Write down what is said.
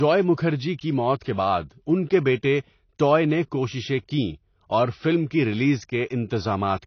جوئے مکھرجی کی موت کے بعد ان کے بیٹے ٹوئے نے کوششیں کیں اور فلم کی ریلیز کے انتظامات